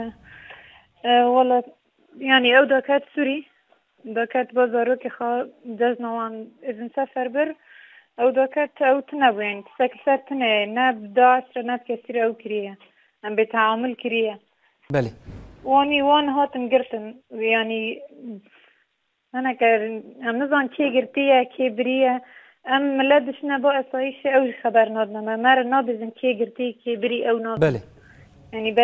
والله یعنی ئەو دەکات سووری دەکات بۆ زۆرۆکی خ دەستنەوان ئزمسە فەربەر ئەو دەکات ئەو تنەبووین سەکی ناب تنێ نەبداشرە ناب ئەو او ئەم ام بتعامل کریە بلي واني وان هاتن يعني انا كار ام نظان كي قرتيه كي بریە ام لە دشنە اصايش او ئەو نادنا ما مار نابزم كي قرتيه كي بري او نا بلي يعني بەل